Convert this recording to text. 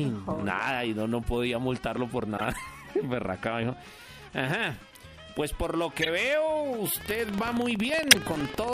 nada, y no, no podía multarlo por nada. Berraca, dijo. Ajá. Pues por lo que veo, usted va muy bien con todos